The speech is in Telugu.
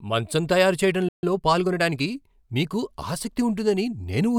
మంచం తయారు చేయటంలో పాల్గొనటానికి మీకు ఆసక్తి ఉంటుందని నేను